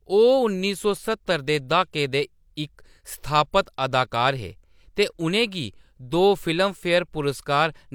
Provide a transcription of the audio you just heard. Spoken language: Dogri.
ओह्‌‌ उन्नी सौ सत्तर दे द्हाके दे इक स्थापत अदाकार हे ते उʼनें गी दो फिल्मफेयर पुरस्कार